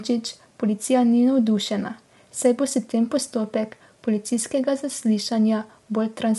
policija ni navdušena, saj bo s tem postopek policijskega zaslišanja bolj